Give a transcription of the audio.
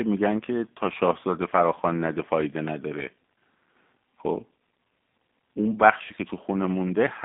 میگن که تا شاهزاده فراخان نده فایده نداره خب اون بخشی که تو خونه مونده